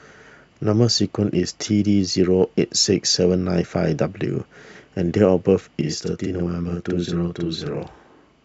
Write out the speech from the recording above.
Number Sequence is T D zero eight six seven nine five W and date of birth is thirty November two zero two zero